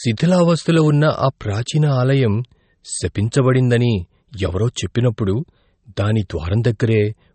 శిథిలావస్థలో ఉన్న ఆ ప్రాచీన ఆలయం శపించబడిందని ఎవరో చెప్పినప్పుడు, దాని ద్వారం దగ్గరే